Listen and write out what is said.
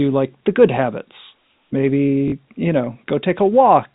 like the good habits maybe you know go take a walk